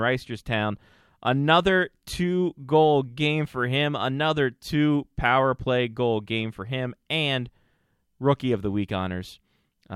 Reisterstown. Another two goal game for him, another two power play goal game for him, and rookie of the week honors.